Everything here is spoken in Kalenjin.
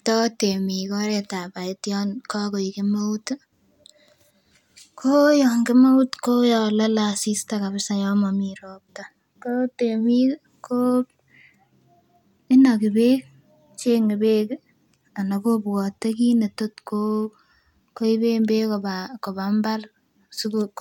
temiik oret ab baet yan kakoik kemeut ih ko yan kemeut ko yan lole asista kabisa yon momii ropta ko temiik ko inogi beek cheng'e beek ih ana kobwote kit netot koiben beek koba mbar